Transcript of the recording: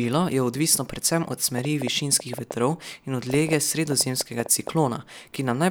je odvisno predvsem od smeri višinskih vetrov in od lege sredozemskega ciklona, ki nam